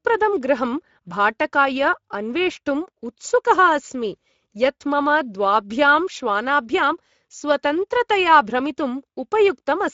गृहम् भाटकाय अन्वेष्टुं उत्सुकः अस्मि, यत् मम द्वाभ्यां श्वानाभ्यां स्वतन्त्रतया भ्रमितुम् उपयुक्तम्